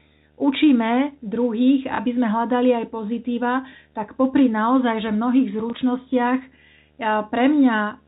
učíme druhých, aby sme hľadali aj pozitíva, tak popri naozaj, že mnohých zručnostiach pre mňa